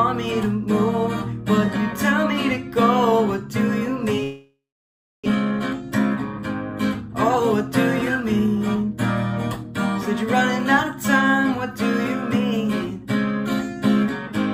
want me to move? What you tell me to go? What do you Oh, what do you mean? Said you're running out of time. What do you mean?